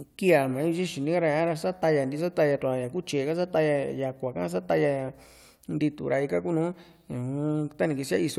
kiiá mañu ixi xini ka raña´ra satyanti satayatu´a ña kuu tye´e ka Sataya ña yakuaa ha satayaña ntiitu ra ika kuu nùù ñuu-m tani kisiaa i´soo